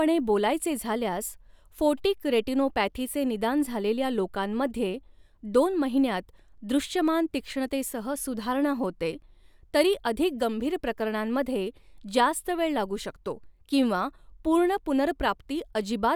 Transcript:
बोलायचे झाल्यास, फोटिक रेटिनोपॅथीचे निदान झालेल्या लोकांमध्ये दोन महिन्यांत दृश्यमान तीक्ष्णतेसह सुधारणा होते, तरी अधिक गंभीर प्रकरणांमध्ये जास्त वेळ लागू शकतो, किंवा पूर्ण पुनर्प्राप्ती अजिबात